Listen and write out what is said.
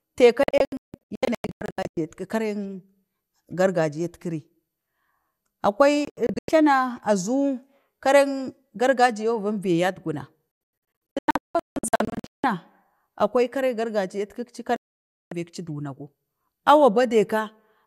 teeka den yana yek gargajiyatkiri, kareng gargajiyat kiri, akwai, gəjlana, azu kareng gargajiya bembe yatgum, tuna ko zanzano jlana akwai kare gargajiyatkəkci kak akci ədguna go, awa badu ka,